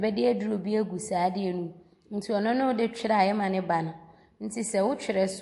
bɛde aduro bi agu saa adeɛ no mu nti ɔno ne wode twerɛ a ɔma no ba no. Nti sɛ wotwerɛ so